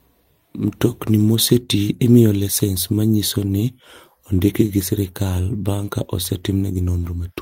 Mtokno mosetii imiyo lisens manyiso ni ondigi gi sirkal bang' ka osetimnegi nonro matut.